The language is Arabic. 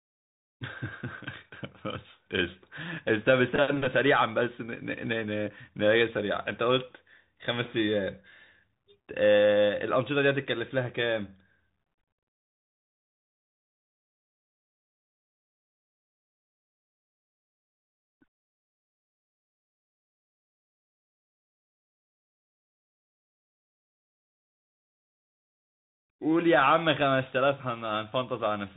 بس قشطة قشطة بس استنى سريعا بس ن- ن- ن- ن- نراجع سريعا انت قلت خمس ايام آه الانشطة دي هتتكلف لها كام؟ قول يا عم 5000 هن- هنفنطز على